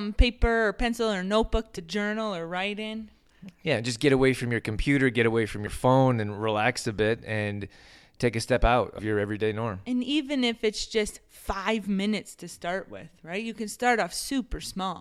paper or pencil or notebook to journal or write in. Yeah, just get away from your computer, get away from your phone, and relax a bit and take a step out of your everyday norm. And even if it's just five minutes to start with, right? You can start off super small.